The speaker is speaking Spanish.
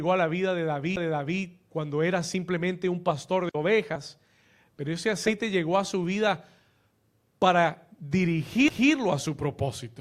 a la vida de David cuando era simplemente un pastor de ovejas, pero ese aceite llegó a su vida para dirigirlo a su propósito